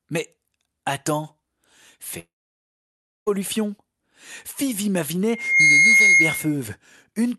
Mais Attends, Fais Folufion. Fivi Mavinet une nouvelle berfeuve, une